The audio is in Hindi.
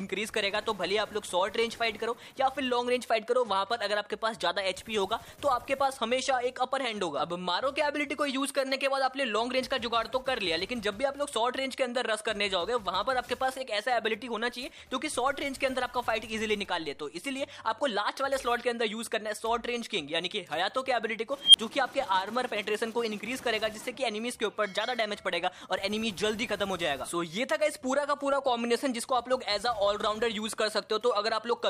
इंक्रीज करेगा तो भले आप लोग शॉर्ट रेंज फाइट करो या फिर लॉन्ग रेंज फाइट करो वहां पर अगर आपके पास ज्यादा एच एचपी होगा तो आपके पास हमेशा एक अपर हैंड होगा अब मारो के एबिलिटी को यूज करने के बाद आपने लॉन्ग रेंज का जुगाड़ तो कर लिया लेकिन जब भी आप लोग शॉर्ट रेंज के अंदर रस करने जाओगे वहां पर आपके पास एक ऐसा एबिलिटी होना चाहिए जो कि शॉर्ट रेंज के अंदर आपका फाइट इजिली निकाल ले तो इसलिए आपको लास्ट वाले स्लॉट के अंदर यूज करना है शॉर्ट रेंज किंग यानी कि हयातो के एबिलिटी को जो कि आपके आर्मर पेंट्रेशन को इंक्रीज करेगा जिससे कि एनिमीज के ऊपर ज्यादा डैमेज पड़ेगा और एनिमी जल्दी खत्म हो जाएगा सो ये था इस पूरा का पूरा कॉम्बिनेशन जिसको आप लोग एज अ ऑलराउंडर यूज कर सकते हो तो अगर आप लोग